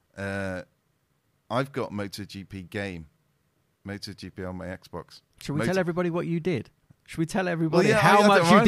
Uh, I've got MotoGP game, MotoGP on my Xbox. Should we Moto- tell everybody what you did? Should we tell everybody well, yeah, how much you